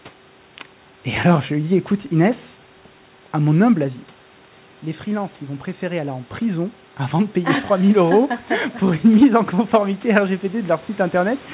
Et alors je lui dis, écoute Inès, à mon humble avis, les freelances, ils vont préférer aller en prison avant de payer 3000 euros pour une mise en conformité RGPD de leur site internet